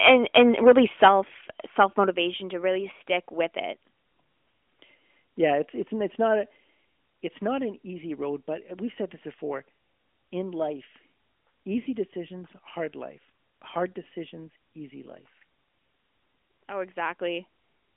and and really self self motivation to really stick with it yeah it's it's it's not a, it's not an easy road but we've said this before in life Easy decisions, hard life. Hard decisions, easy life. Oh, exactly.